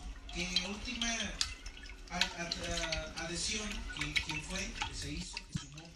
que última adhesión fue, se hizo,